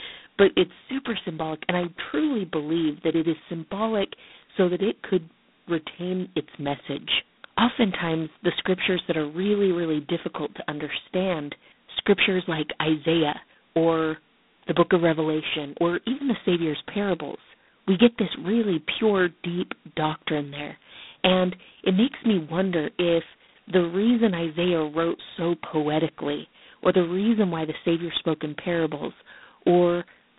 but it's super symbolic. And I truly believe that it is symbolic so that it could retain its message. Oftentimes, the scriptures that are really, really difficult to understand, scriptures like Isaiah or the book of Revelation or even the Savior's parables, we get this really pure, deep doctrine there. And it makes me wonder if the reason Isaiah wrote so poetically, or the reason why the Savior spoke in parables, or